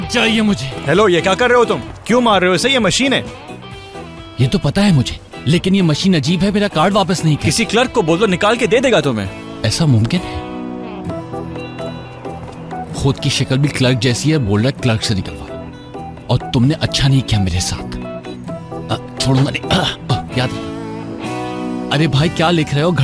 चाहिए मुझे हेलो ये क्या कर रहे हो तुम क्यों मार रहे हो ये मशीन है ये तो पता है मुझे लेकिन ये मशीन अजीब है मेरा कार्ड वापस नहीं किसी क्लर्क को बोल दो निकाल के दे देगा तुम्हें ऐसा मुमकिन है खुद की शक्ल भी क्लर्क जैसी है बोल रहा क्लर्क से निकलवा और तुमने अच्छा नहीं किया मेरे साथ छोड़ूंगा नहीं याद रखा अरे भाई क्या लिख रहे हो